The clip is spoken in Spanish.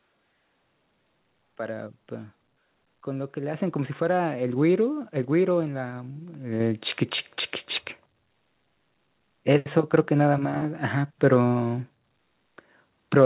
para, pa- con lo que le hacen como si fuera el güiro, el güiro en la el chiqui chiqui chiqui chiqui. Eso creo que nada más, ajá, pero pero